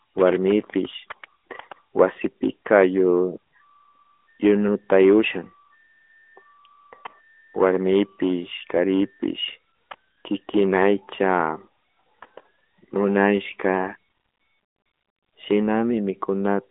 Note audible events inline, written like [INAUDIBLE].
warmipich [NOISE] wasipika yu yunuta yusha warmipich karipich kikinaycha munashka shinami mikunata